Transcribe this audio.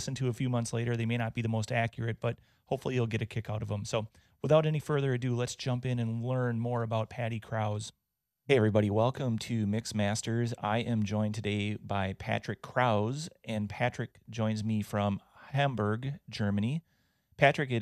listen to a few months later. They may not be the most accurate, but hopefully you'll get a kick out of them. So without any further ado, let's jump in and learn more about Patty Kraus. Hey, everybody, welcome to Mix Masters. I am joined today by Patrick Kraus, and Patrick joins me from Hamburg, Germany. Patrick, it